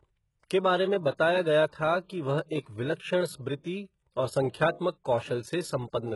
के बारे में बताया गया था कि वह एक विलक्षण स्मृति और संख्यात्मक कौशल से संपन्न